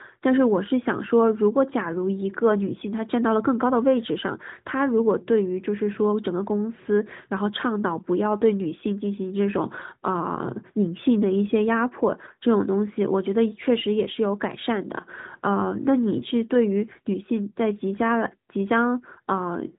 但是我是想说，如果假如一个女性她站到了更高的位置上，她如果对于就是说整个公司。然后倡导不要对女性进行这种啊隐性的一些压迫这种东西，我觉得确实也是有改善的。呃，那你是对于女性在即将来即将呃